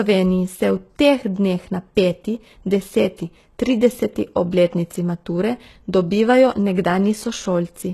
Sloveniji se v teh dneh na peti, deseti, trideseti obletnici mature dobivajo nekdanji sošolci.